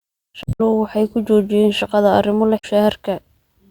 Shaqaaluhu waxay kujojiyen shaqada arrimo la mushaharka.